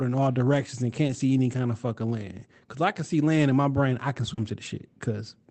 in all directions and can't see any kind of fucking land. Cause I can see land in my brain, I can swim to the shit. Cause